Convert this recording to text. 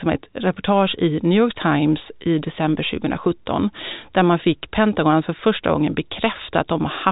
ett reportage i New York Times i december 2017 där man fick Pentagon att för första gången bekräfta att de har